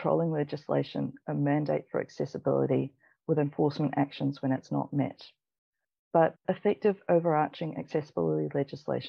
controlling legislation a mandate for accessibility with enforcement actions when it's not met. But effective overarching accessibility legislation